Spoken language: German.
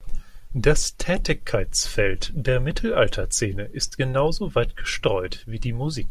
Das Tätigkeitsfeld der Mittelalterszene ist genauso weit gestreut wie die Musik.